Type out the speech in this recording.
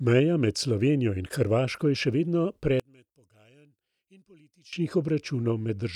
Meja med Slovenijo in Hrvaško je še vedno predmet pogajanj in političnih obračunov med